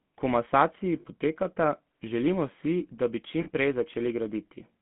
Komasaciji potekata, želimo si, da bi čim prej začeli graditi.